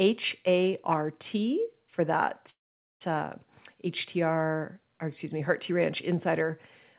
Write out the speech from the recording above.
HART for that uh, HTR, or excuse me, Heart T Ranch Insider